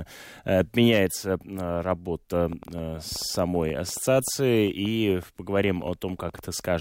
меняется работа самой ассоциации. И поговорим о том, как это